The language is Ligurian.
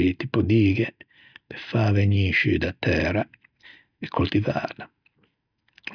tipo dighe pe fâ vegnî sciù da tæra e coltivâla.